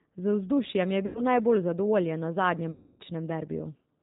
Z vzdušjem je najbolj zadovoljen na zadnjem večnem derbiju.